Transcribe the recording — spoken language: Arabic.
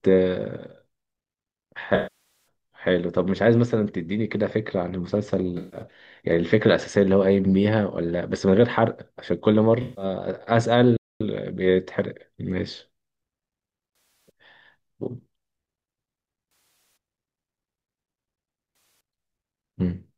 حلو حلو طب مش عايز مثلا تديني كده فكرة عن المسلسل يعني الفكرة الأساسية اللي هو قايم بيها ولا بس من غير حرق عشان كل مرة أسأل بيتحرق ماشي مم.